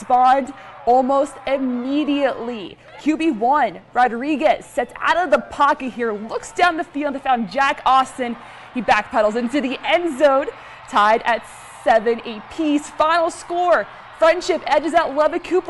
respond almost immediately. QB1, Rodriguez sets out of the pocket here, looks down the field to found Jack Austin. He backpedals into the end zone, tied at 7 piece. Final score, Frenship edges out Lubbock Cooper